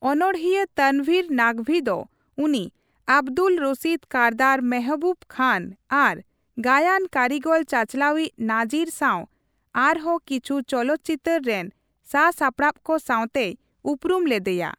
ᱚᱱᱚᱲᱦᱤᱭᱟᱹ ᱛᱚᱱᱵᱷᱤᱨ ᱱᱟᱠᱚᱵᱷᱤ ᱫᱚ ᱩᱱᱤ ᱟᱵᱫᱩᱞ ᱨᱚᱥᱤᱫ ᱠᱟᱨᱫᱟᱨ, ᱢᱮᱦᱵᱩᱵ ᱠᱷᱟᱱ ᱟᱨ ᱜᱟᱭᱟᱱ ᱠᱟᱨᱤᱜᱚᱞᱼᱪᱟᱪᱞᱟᱣᱤᱡ ᱱᱟᱡᱤᱨ ᱥᱟᱣ ᱟᱨᱦᱚᱸ ᱠᱤᱪᱷᱩ ᱪᱚᱞᱚᱛ ᱪᱤᱛᱟᱹᱨ ᱨᱮᱱ ᱥᱟᱼᱥᱟᱯᱲᱟᱣ ᱠᱚ ᱥᱟᱣᱛᱮᱭ ᱩᱯᱨᱩᱢ ᱞᱮᱫᱮᱭᱟ ᱾